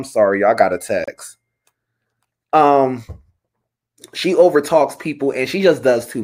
sorry, y'all got a text. Um, she over talks people and she just does too